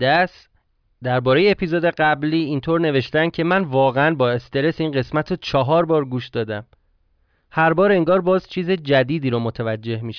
مقدس درباره اپیزود قبلی اینطور نوشتن که من واقعا با استرس این قسمت رو چهار بار گوش دادم هر بار انگار باز چیز جدیدی رو متوجه